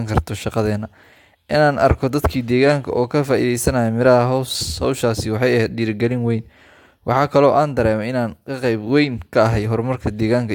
karto shaqadeena. In aan arko dadkii deegaanka oo ka faa’iideysanaya miraha hawshaasi waxay ahayd dhiirigelin weyn. Waxa kale oo aan dareemay in aan qayb weyn ka ahay horumarka deegaanka